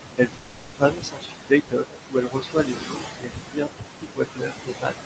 Elle traverse ensuite Dayton où elle reçoit les eaux des rivières Stillwater et Mad.